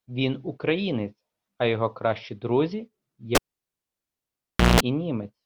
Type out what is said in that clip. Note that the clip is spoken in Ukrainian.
Він українець, а його кращі друзі – єврей, і німець.